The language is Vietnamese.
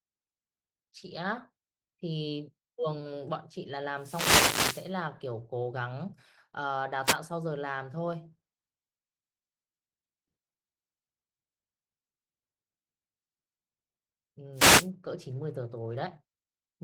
Chị á thì thường bọn chị là làm xong việc thì sẽ là kiểu cố gắng ờ, đào tạo sau giờ làm thôi Ừ, cũng cỡ 90 giờ tối đấy.